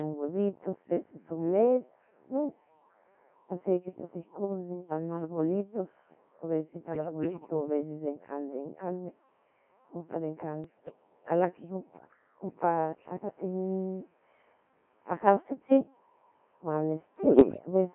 in huevitos aveces un mes se quita sin con nin arbolitos aveces ninpam in arblitos aveces ipsnnin calmen ipan in calaqui ompa tlacati in pajarotsitsin guan ompa veces